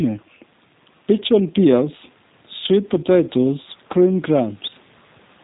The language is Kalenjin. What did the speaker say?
kiamei-pigeon peas, sweet potatoes, green grams